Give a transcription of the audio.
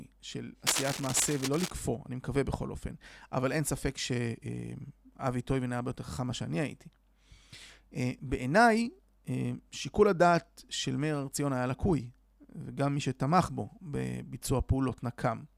של עשיית מעשה ולא לקפוא, אני מקווה בכל אופן. אבל אין ספק ש... אה, אבי טויבן היה הרבה יותר חכם ממה שאני הייתי. אה, בעיניי, אה, שיקול הדעת של מאיר הר ציון היה לקוי, וגם מי שתמך בו בביצוע פעולות נקם.